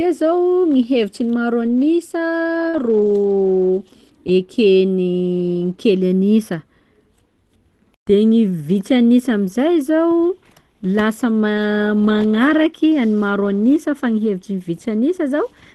zao ny hevitsy ny maro an'isa roy eken'ny kely an'isa, de gny vitsy an'isa amzay zô lasa ma- magnaraky an'ny maro an'isa fa ny hevitsy gny vitsy an'isa zô